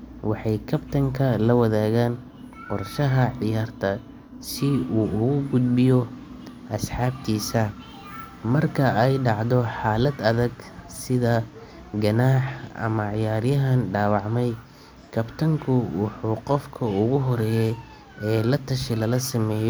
waxay kabtanka la wadaagaan qorshaha ciyaarta si uu ugu gudbiyo asxaabtiisa. Marka ay dhacdo xaalad adag sida ganaax ama cayaaryahan dhaawacmay, kabtanku waa qofka ugu horeeya ee la tashi lala sameeyo.